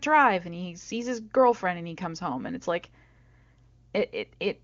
drive and he sees his girlfriend and he comes home and it's like it, it, it,